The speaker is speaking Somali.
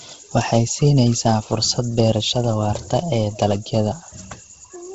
Waxay siinaysaa fursad beerashada waarta ee dalagyada.